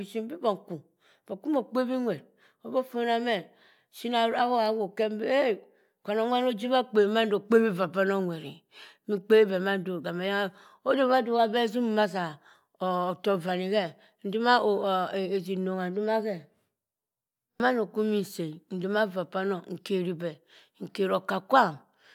mbii bong kwu. bong kwu mo kpebhi nwert offo fonah meh oshiri arama awop keh aben bii eh, kwanong nwa wani ojibha akpen mando o. okpebhi vaa panong nwert e. Nimin nkpebhi beh mando. ham eyangha. madi iwa beh zimum aza ofok vani khe, ntima edik rongha ndomah khe. mando kwu imin nsii eh ntima vaa panong nkeribe, nkerokka kwam